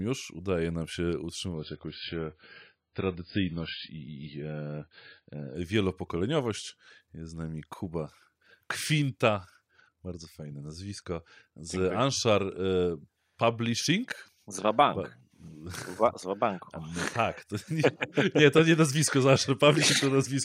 już udaje nam się utrzymywać jakąś tradycyjność i, i e, e, wielopokoleniowość. Jest z nami Kuba Kwinta, bardzo fajne nazwisko, z Dziękuję. Anshar e, Publishing. Z Wabank. Z Wabanku. No tak, to nie, nie, to nie nazwisko zawsze, no Pawlik to nazwisko